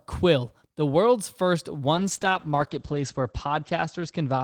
Quill, the world's first one stop marketplace where podcasters can